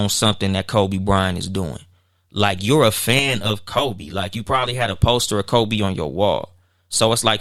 on something that Kobe Bryant is doing. Like you're a fan of Kobe. Like you probably had a poster of Kobe on your wall. So it's like